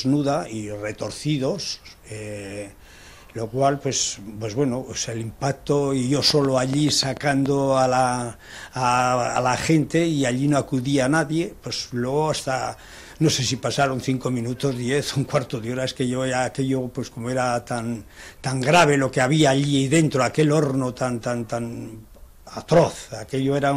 desnuda y retorcidos. Eh, lo cual, pues, pues bueno, el impacto y yo solo allí sacando a la, gente y allí no acudía a nadie, pues luego hasta no sé si pasaron cinco minutos, diez, un cuarto de hora, es que yo ya aquello, pues como era tan, tan grave lo que había allí dentro, aquel horno tan, tan, tan atroz, aquello era